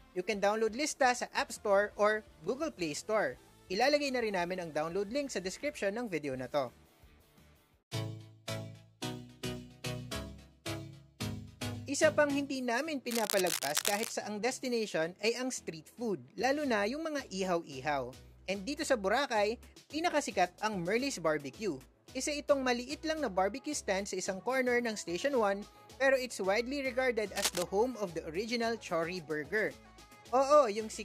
You can download Lista sa App Store or Google Play Store. Ilalagay na rin namin ang download link sa description ng video na to. Isa pang hindi namin pinapalagpas kahit sa ang destination ay ang street food, lalo na yung mga ihaw-ihaw. And dito sa Boracay, pinakasikat ang Merlis Barbecue. Isa itong maliit lang na barbecue stand sa isang corner ng Station 1 pero it's widely regarded as the home of the original Chori Burger. Oo, yung sikat